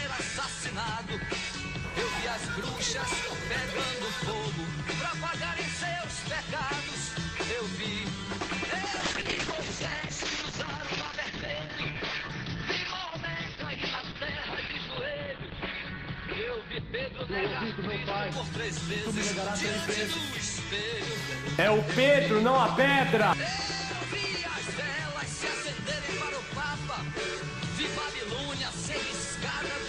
assassinado. Eu vi as bruxas pegando fogo pra pagarem seus pecados. Eu vi Vi Moisés cruzar o mar vermelho, vi Maomé cair na terra de joelhos. Eu vi Pedro negar Cristo por três vezes diante três do espelho. É o Pedro, não a pedra! Eu vi as velas se acenderem para o Papa, vi Babilônia ser riscada do